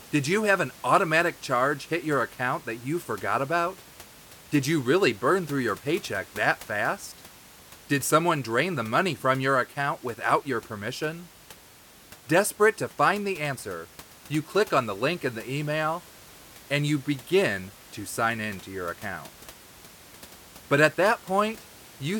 Did you have an automatic charge hit your account that you forgot about? Did you really burn through your paycheck that fast? Did someone drain the money from your account without your permission? Desperate to find the answer, you click on the link in the email and you begin to sign in to your account. But at that point, you